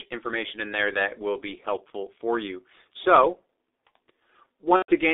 information in there that will be helpful for you. So, once again,